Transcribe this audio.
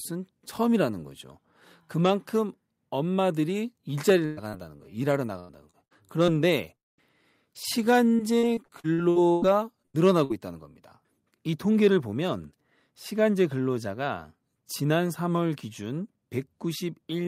것은 처음이라는 거죠. 그만큼 엄마들이 일자리를 나간다는 거예요. 일하러 나간다는 거예요. 그런데 시간제 근로가 늘어나고 있다는 겁니다. 이 통계를 보면 시간제 근로자가 지난 3월 기준 191만